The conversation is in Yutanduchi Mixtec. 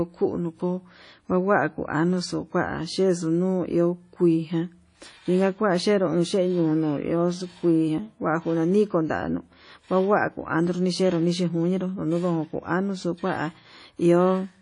kokunu ko'o kua hua juanuxu kua xhexuu no iho kuijan na kua yenrón xhe na'a no iho xuu kuijan kuadikon xhenuu kua hua juanduu nixheru chekunidon nodon kua kuanuxu kua iho